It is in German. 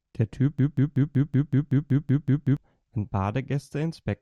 Der typische wenn Badegäste ins Becken